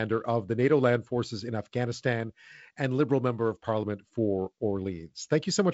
Commander of the NATO Land Forces in Afghanistan and Liberal Member of Parliament for Orléans. Thank you so much